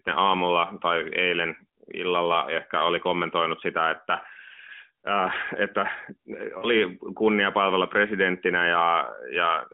sitten aamulla tai eilen illalla ehkä oli kommentoinut sitä, että Äh, että oli kunnia palvella presidenttinä ja, ja